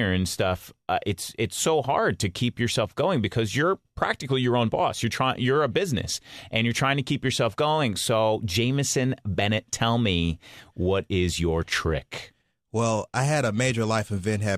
and stuff, uh, it's it's so hard to keep yourself going because you're practically your own boss. You're trying you're a business and you're trying to keep yourself going. So, Jameson Bennett, tell me what is your trick? Well, I had a major life event